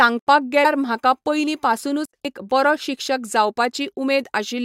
सांगपाक गेल्यार म्हाका पयलीं पासुनूच एक बरो शिक्षक जावपाची उमेद आशिल्ली.